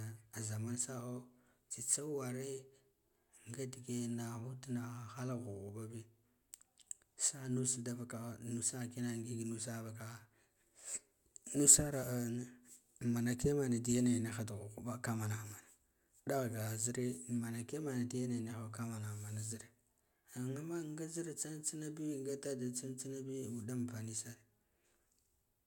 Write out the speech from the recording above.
ka jam saho koware nga dige naghd nala ha lak ghuɓghuɓabi sa hus da vakaha nusa kina ngig nus an vaha nasara nihi munake mana digene niha da ghuɓghuɓ ka manaham ana daligaha zire manake mana diyene ni ho ka manaha mana zir an nga zir tsina tse ina bi nga dada tsin tsinabi ɗa ampani sar